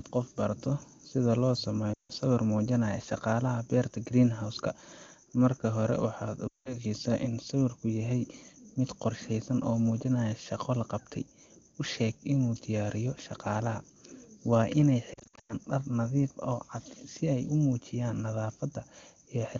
qof barato sida loo sameeyo sawir muujinaya shaqaalaha beerta greenhouse-ka, marka hore waxaad sheegaysaa in sawirku yahay mid qorshaysan oo muujinaya shaqo la qabtay. U sheeg inuu diyaariyo shaqaalaha waa iney xirtaan dhar nadiif ah oo cad, si ay u muujiyaan nadaafadda iyo